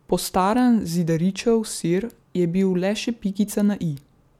Postaran Zidaričev sir je bil le še pikica na i.